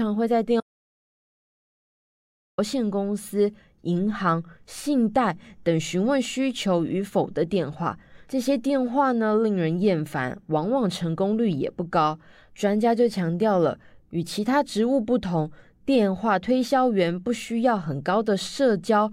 常会在电险公司、银行、信贷等询问需求与否的电话。这些电话呢，令人厌烦，往往成功率也不高。专家就强调了，与其他职务不同，电话推销员不需要很高的社交